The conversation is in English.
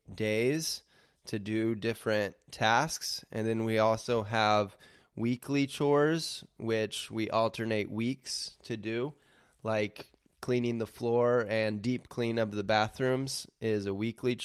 days to do different tasks. And then we also have weekly chores, which we alternate weeks to do, like cleaning the floor and deep clean of the bathrooms is a weekly